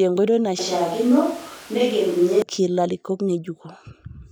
enkoitoi naishaakino negelunyeki larikok ng'ejuko